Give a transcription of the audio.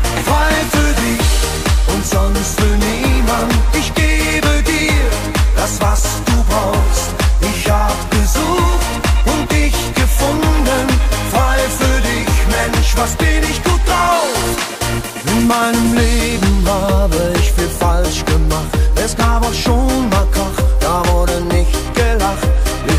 In meinem Leben habe ich viel falsch gemacht. Es gab auch schon mal Krach, da wurde nicht gelacht. Ließ